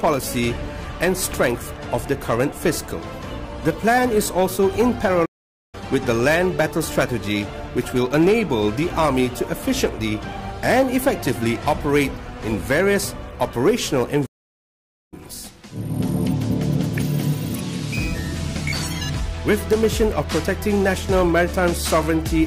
policy, and strength of the current fiscal. The plan is also in parallel with the land battle strategy which will enable the Army to efficiently and effectively operate in various operational environment domains. With the mission of protecting national maritime sovereignty